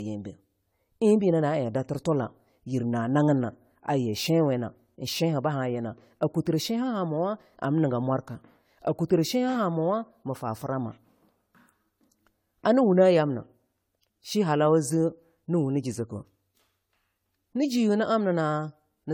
yambe eing be nyina na eing datir tula yir na aginna a ii shinwena eing shinhibaha ina, kutire inhamuwa am niga mwarka a kutire shinhamuwa mii fa frama ani wune yamna she halawa ze ni wunni jeah zakawon ni jeah yu na amnina nii